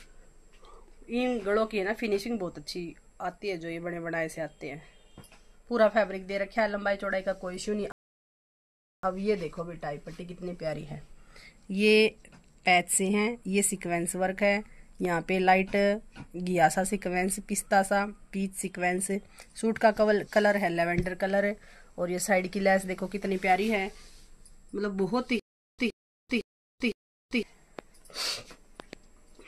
इन गलों की है ना फिनिशिंग बहुत अच्छी आती है जो ये बड़े बनाए से आते हैं पूरा फैब्रिक दे रखा है लंबाई चौड़ाई का कोई इशू नहीं अब ये देखो भाई टाई पट्टी कितनी प्यारी है ये पैच से हैं ये सिक्वेंस वर्क है यहाँ पे लाइट गियासा सिक्वेंस पिस्ता सा पीच सिक्वेंस सूट का कवल कलर है लेवेंडर कलर है और ये साइड की लेस देखो कितनी प्यारी है मतलब बहुत ही